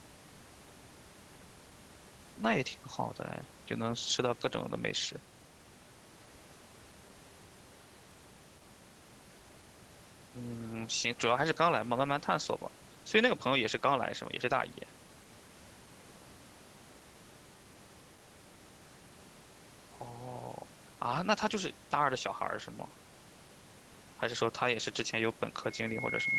那也挺好的哎，就能吃到各种的美食。嗯，行，主要还是刚来嘛，慢慢探索吧。所以那个朋友也是刚来是吗？也是大一。哦，啊，那他就是大二的小孩儿是吗？还是说他也是之前有本科经历或者什么的？